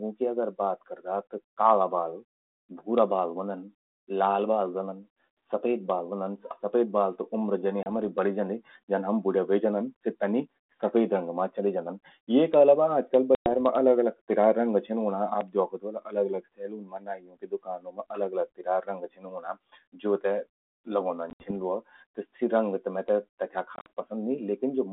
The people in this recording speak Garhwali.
कि अलग बात करदा त काला बाल, भूरा बाल व्हंदन। लाल बाल व्हंदन, सफेद बाल व्हंदन। सफेद बाल त उम्र जनि हमरि बड़ि जंदि जन हम बुड्या व्हे जंदन, सि तनि सफेद रंग मां चलि जंदन। येका अलावा आजकल मां अलग अलग तिर रंग छिन ऊंणा। आप द्योखद वला अलग अलग सैलून मां नाइयों कि दुकान मां अलग अलग तिरा रंग छिन ऊणा। ज्वो ते लगौंदन छिन ल्वो। त सि रंग त मेते तथ्या खास पसंद नी लेकिन ज्वो